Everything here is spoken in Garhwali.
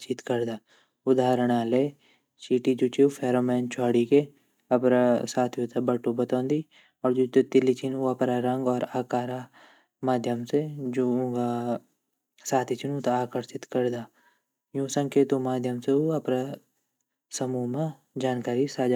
अफ़ी आप खुदता साफ़